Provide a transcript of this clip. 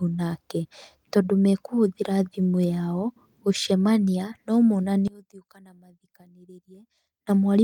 nake, tondũ makũhũthĩra thimũ yao gũcemania, no monane ũthiũ kana mathikanĩrĩrie na mwarimũ